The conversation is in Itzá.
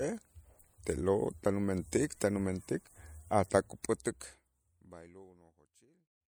che'ej te'lo' tan umentik, tan umentik a' ka' kup'ätik b'aylo' unojochil,